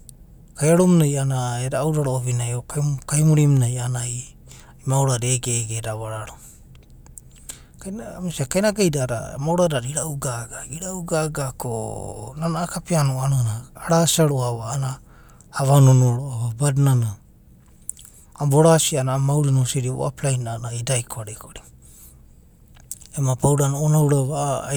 Kaia romunai a’anana eda ouraro ouinai, ko kai muri munai a’a nanai, mamora ege ege eda vararo. Kamasia kainagaide a’adada moaro dada irau gaga, irau gaga ko nana kapeano a’anana arasiaroa’va a’anana ava nonoa roa’va, badinana e’anana vorasia a’anana mauri na osidivo apply da a’anana idai, korikori. Ema paurana o’onaurana a’a